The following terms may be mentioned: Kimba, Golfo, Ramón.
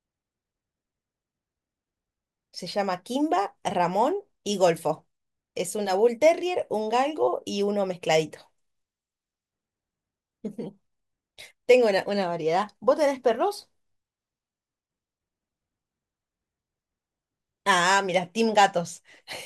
Se llama Kimba, Ramón y Golfo. Es una Bull Terrier, un galgo y uno mezcladito. Tengo una, una variedad. ¿Vos tenés perros? Ah, mira, Team Gatos.